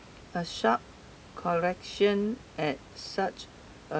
a sharp correction at such a